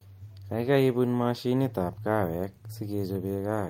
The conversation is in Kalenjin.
Kaikai ibun mashinitab kahawek sikechobe kahawek